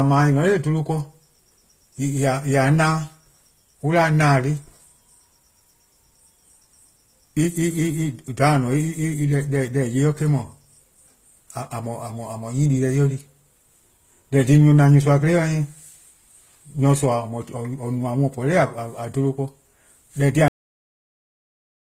'ble-a :en :ne-a nor tluh ken en :a na-din-a, an 'da-dih :nena: deh+, da :a :ne-a, deh :en :ya-ih 'de eh-: 'dhu, :a mor 'nyi-ih di-deh 'de en di deh. :eh :korn dhih nyor+-a' na nyorsoa 'klei' :eh? Nyorsoa :or no-a on :or po-a 'nor 'bluhba ken, :eh korn dhih 'de :a